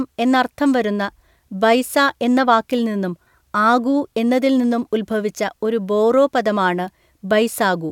എന്നർത്ഥം വരുന്ന ബൈസ എന്ന വാക്കിൽ നിന്നും ആഗൂ എന്നതിൽ നിന്നും ഉത്ഭവിച്ച ഒരു ബോറോ പദമാണ് ബൈസാഗു.